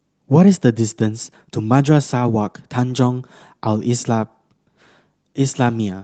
what is the distance to Madrasah Wak Tanjong Al islamiah